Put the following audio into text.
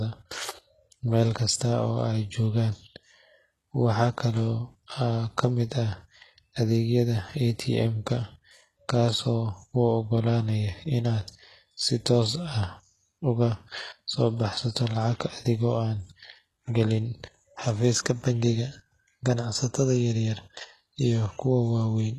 melkasta oo ay jogaan, waxa kalo kamid ah adegyada atm kaas oo uogalanayo inad si toos ah ugadobahsato lacag ama adego galiin hafiska bangiga, ganacsata yaryar iyo kuwa wawen.